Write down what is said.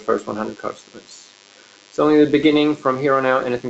first 100 customers. It's only the beginning. From here on out, anything